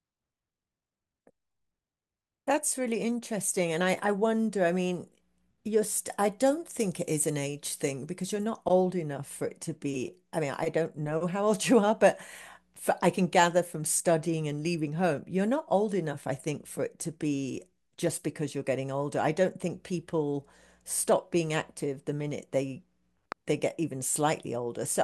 That's really interesting. And I, I wonder, I mean, you're st I don't think it is an age thing because you're not old enough for it to be. I mean, I don't know how old you are, but for, I can gather from studying and leaving home, you're not old enough, I think, for it to be just because you're getting older. I don't think people stop being active the minute they they get even slightly older. So